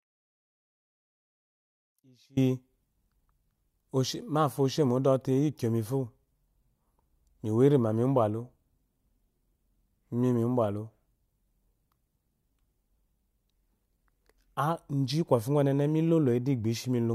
bafo osemode ɔte ikyomifo mwinma mibwalu mimibwalu a ji kofi gu ɔnene mi loloyide igbishimi